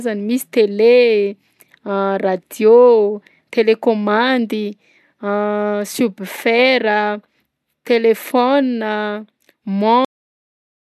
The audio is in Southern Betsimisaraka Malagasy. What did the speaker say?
misy télé radio, télécommandy, subwoofer, telefaonina, mon-